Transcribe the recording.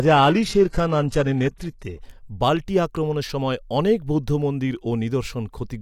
রাজা আলী শের খান আনচানের নেতৃত্বে বাল্টি আক্রমণের সময় অনেক বৌদ্ধ মন্দির ও নিদর্শন